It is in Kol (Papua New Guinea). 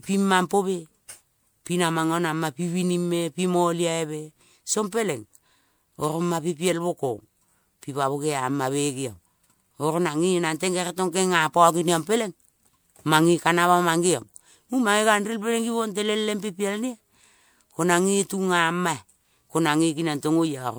gempima mpo mee pi na mongo nama pibiningme, pimolioime song peleng kongma peleng pielmo kong. Pi pamo geama me geiong. Oronange nangleng tong kenia mpo teng keniong peleng mange ka nama mangeiong. Ituo mange gangniel koing mange mangibong telenglempe piel nea ko nange tungamatu, ko nage keniong tong oya